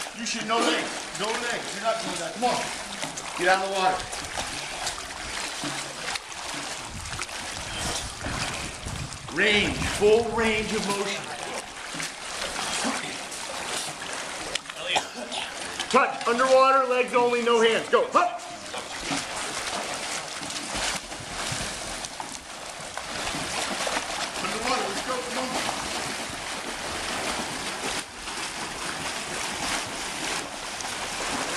You should no legs. No legs. You're not doing that. Come on. Get out of the water. Range. Full range of motion. Touch. Underwater. Legs only. No hands. Go. Hop.